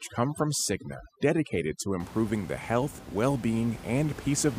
come from Cigna, dedicated to improving the health, well being, and peace of